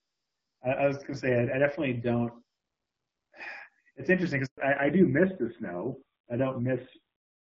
I, I was gonna say, I, I definitely don't. It's interesting because I, I do miss the snow. I don't miss